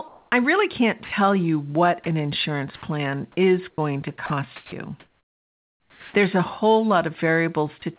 I really can't tell you what an insurance plan is going to cost you. There's a whole lot of variables to